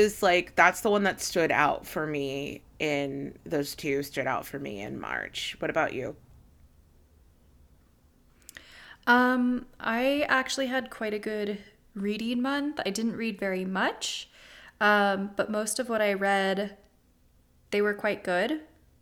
like that's the one that stood out for me in those two stood out for me in March what about you um I actually had quite a good reading month. I didn't read very much, um, but most of what I read, they were quite good.